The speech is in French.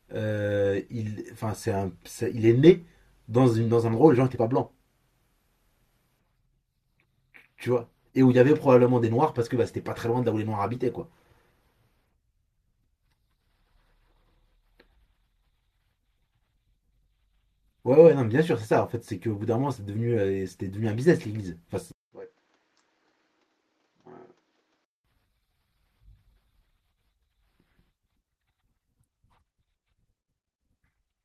euh, il, enfin, c'est un- c'est- il est né dans, une, dans un endroit où les gens n'étaient pas blancs, tu vois. Et où il y avait probablement des noirs parce que bah, c'était pas très loin de là où les noirs habitaient, quoi. Ouais, ouais, non, mais bien sûr, c'est ça. En fait, c'est qu'au bout d'un moment, c'est devenu, euh, c'était devenu un business, l'église. Enfin, c'est- ouais. Ouais,